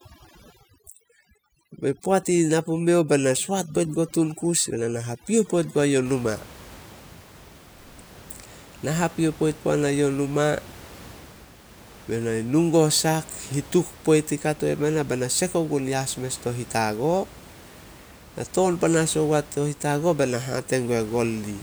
Ba poat i na pumiouh, be na soat poit guo tun kus, na hapio poit guai yuh numa. Na hapio poit puana youh numa, be na nu guo sak, hituk poit i kato i me na be na sek ogun yas mes to hitago. Na ton panas ogua to hitago, be na hate gue Goldie,